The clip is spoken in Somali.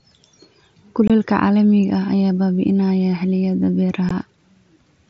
Kulaylka caalamiga ah ayaa baabi'inaya xilliyada beeraha.